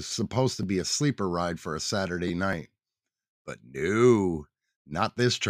supposed to be a sleeper ride for a Saturday night. But no, not this